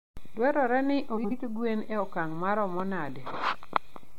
Dwarore ni orit gwen e okang' maromo nade?